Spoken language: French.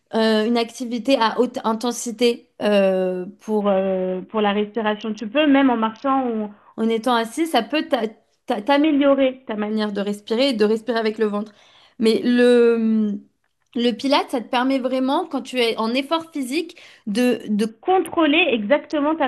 euh, une activité à haute intensité euh, pour, euh, pour la respiration. Tu peux, même en marchant ou en étant assis, ça peut t'a- t'a- t'améliorer ta manière de respirer et de respirer avec le ventre. Mais le, le Pilate, ça te permet vraiment, quand tu es en effort physique, de, de contrôler exactement ta